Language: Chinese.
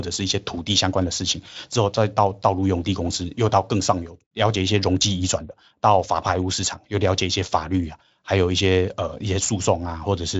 者是一些土地相关的事情，之后再到道路用地公司，又到更上游了解一些容积移转的，到法拍屋市场又了解一些法律啊。还有一些呃一些诉讼啊，或者是